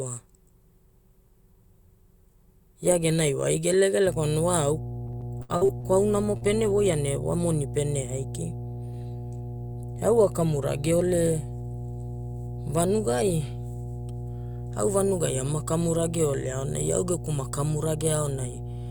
ia genai wa ai gelegele kwalana wa au kwauna mo pene voia ne wa moni pene aiki. Au a kamu rageole vanugai, au vanugai ama kamu rageole aonai, au geku kamu rage aonai